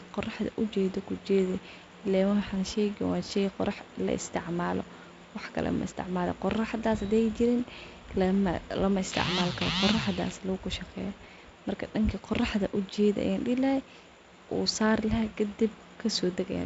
dihi lahaa , aayo sheygan qorax ayuu isticmalaa , qoraxdha muhimad weyn ay ledahy , marka qoraxda in sifican logasojediyo waye uu sari laha kadib kasodag an